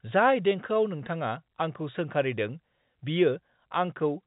जाय देंखोआव नोंथाङा आंखौ सोंखारिदों, बियो आंखौ